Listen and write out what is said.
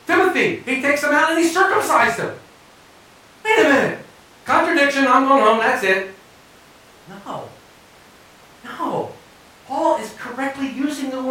Timothy, he takes him out and he circumcised him. Wait a minute. Contradiction, I'm going home, that's it. No. No. Paul is correctly using the